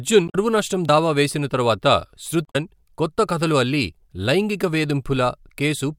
అర్జున్ పరువు నష్టం దావా వేసిన తర్వాత శృతి హరిహరన్ కొత్త కథలు అల్లి లైంగిక వేధింపుల కేసు